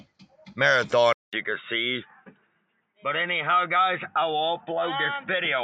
Marathon, as you can see. But anyhow, guys, I will upload um, this video.